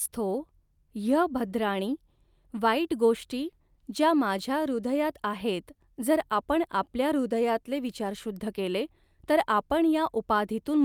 स्थॊ ह्यभद्राणि वाईट गोष्टी ज्या माझ्या हृदयात आहेत जर आपण आपल्या हृदयातले विचार शुद्ध केले तर आपण ह्या उपाधीतून